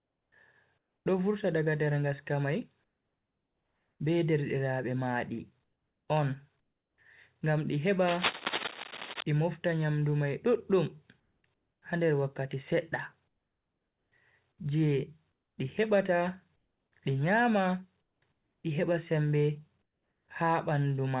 do vurta daga nder ngaska mai be derdiraabe maadi on ngam di heba di mofta nyamdu mai duddum ha nder wakkkati sedda je di hebata di nyama di heba sembe ha bandu